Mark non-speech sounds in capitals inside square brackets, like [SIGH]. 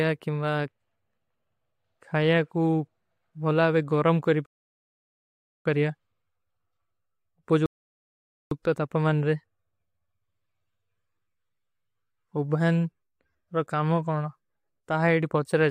କିମ୍ବା [HESITATION] ଖାଯା କୋ ଭୁଲାଵେ ଗରମ କରୀ ପରୀଯା ପୋଜୁକ୍ତା ତପମାନ ରେ [HESITATION] ଉବହନ ରୋ କାମୋ କରୂଣା। ତାହେ ଇଡୀ ପହୁଚରା